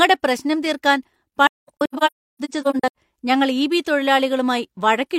പ്രശ്നം തീര്‍ക്കാന്‍ പണം ഒരുപാടു ചോദിച്ചതോണ്ട് ഞങ്ങൾ ഇ.ബി. തൊഴിലാളികളുമായി വഴക്കിട്ടു.